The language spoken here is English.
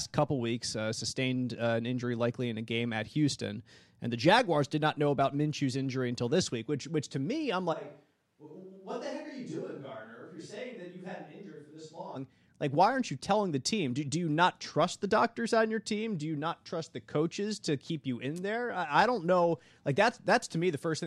couple weeks. Uh, sustained uh, an injury likely in a game at Houston, and the Jaguars did not know about Minshew's injury until this week. Which, which to me, I'm like, what the heck are you doing, Gardner? If you're saying that you've had an injury for this long, like why aren't you telling the team? Do, do you not trust the doctors on your team? Do you not trust the coaches to keep you in there? I, I don't know. Like that's that's to me the first thing